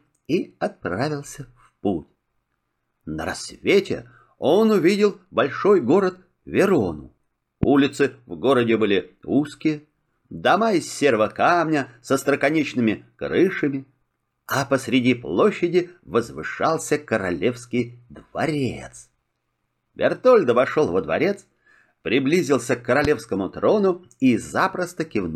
и отправился в путь. На рассвете он увидел большой город Верону. Улицы в городе были узкие, дома из серого камня со строконечными крышами, а посреди площади возвышался королевский дворец. Бертольда вошел во дворец, приблизился к королевскому трону и запросто кивнул